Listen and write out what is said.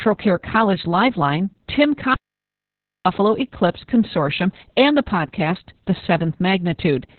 Trocaire College Live Line, Tim Collins Buffalo Eclipse Consortium and the podcast, The Seventh Magnitude.